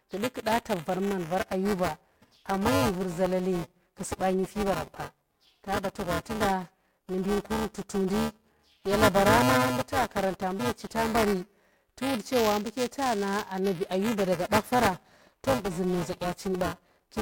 kudu ku da tab var man var ayuba amma nyim vir zalala ku suba nyifi baran ba ta ba tu ghwati nda nu mbir ku rututu ndi, ye labara ma mbu ta mbu ye chita mbari tu wut chewa mbuta na anabi Ayuba daga bach faara tom bu zun noze dya chin ba,